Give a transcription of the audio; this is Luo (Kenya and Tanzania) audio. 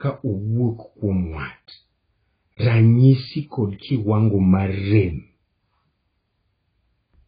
kawuok kuom wat, ranyisi kod kiwango mar rem